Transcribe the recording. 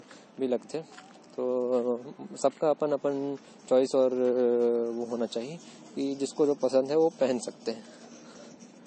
खराब लागहि ।